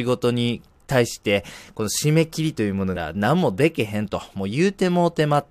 事に対して、この締め切りというものら何もできへんと、もう言うてもうてま、